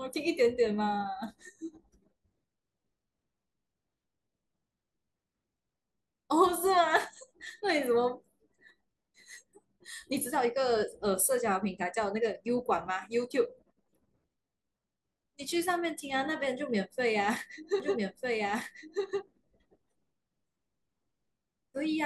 听一点点嘛。哦，是吗？那你怎么？你知道一个呃社交平台叫那个 U 管吗？YouTube，你去上面听啊，那边就免费啊。所以啊，